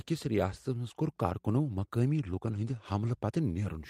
أکس ریاستس منٛز کوٚر کارکنو مقٲمی لوکن ہنٛد حملہٕ پتہٕ نیرن